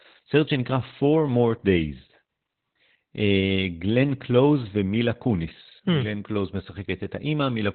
סרט שנקרא 4 more days. אה, גלן קלוז ומילה קוניס. Hmm. גלן קלוז משחקת את האימא, מילה